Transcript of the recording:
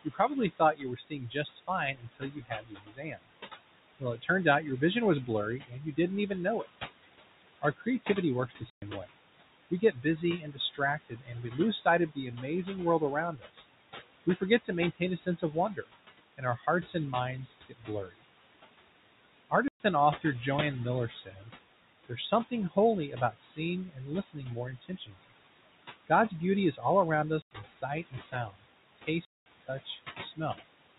You probably thought you were seeing just fine until you had the exam. Well, it turned out your vision was blurry and you didn't even know it. Our creativity works the same way. We get busy and distracted and we lose sight of the amazing world around us. We forget to maintain a sense of wonder, and our hearts and minds get blurry. Artist and author Joanne Miller said, There's something holy about seeing and listening more intentionally. God's beauty is all around us in sight and sound, taste, touch, and smell.